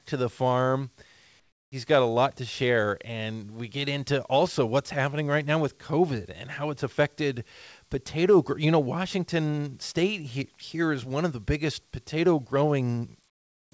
to the farm he's got a lot to share. And we get into also what's happening right now with COVID and how it's affected potato. Gr- you know, Washington State he- here is one of the biggest potato growing